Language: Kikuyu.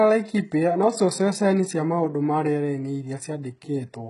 Laikipia no cio ceceni cia mau͂ndu͂ ma ri͂era-ini͂ iri͂a ciandeketwo.